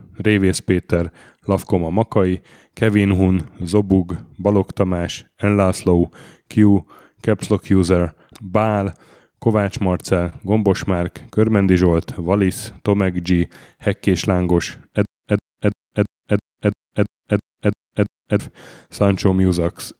Révész Péter, Lavkoma Makai, Kevin Hun, Zobug, Balog Tamás, Enlászló, Q, Capslock User, Bál, Kovács Marcel, Gombos Márk, Körmendi Zsolt, Valisz, Tomek G, Hekkés Lángos, Edem, Sancho Musax,